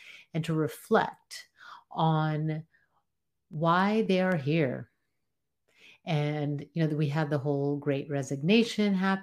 and to reflect on why they are here and you know we had the whole great resignation